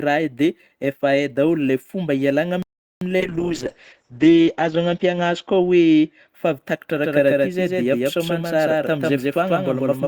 raha io dia efa hay daholo ilay fomba hialana amin'ilay loza; dia azo agnampiana azy koa oe efa avy takatra karaha ty zahay dia efa avotra soamantsara, tamin'izay fotoagna mbola mafimafy noho zey,